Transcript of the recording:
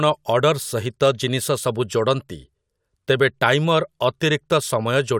order ସହିତ ଜିନିଷସବୁ ଯୋଡ଼ନ୍ତି, ତେବେ ଟାଇମର୍ ଅତିରିକ୍ତ ସମୟ